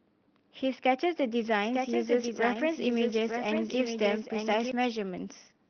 he sketches the designs uses reference images and gives them precise measurements